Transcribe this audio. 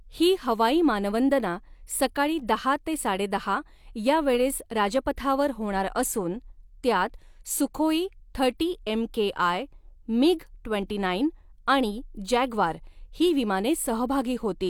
ही हवाई मानवंदना सकाळी दहा ते साडेदहा यावेळेस राजपथावर होणार असून त्यात Sukhoi thirty M K I, MiG twenty nine, आणि जॅग्वार ही विमाने सहभागी होतील.